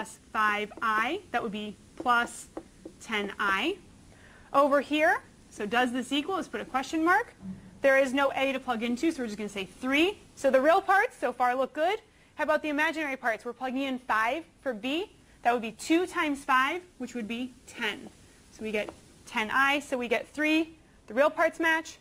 5i. That would be plus 10i. Over here, so does this equal? Let's put a question mark. There is no a to plug into, so we're just going to say 3. So the real parts so far look good. How about the imaginary parts? We're plugging in 5 for b. That would be 2 times 5, which would be 10. So we get 10i, so we get 3. The real parts match,